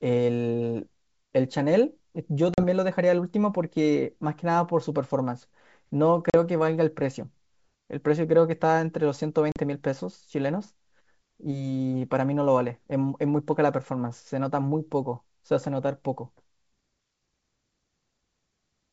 El, el Chanel, eh, yo también lo dejaría al último porque, más que nada, por su performance. No creo que valga el precio. El precio creo que está entre los ciento veinte mil pesos chilenos y para mí no lo vale. Es, mu- es muy poca la performance. Se nota muy poco. Se hace notar poco.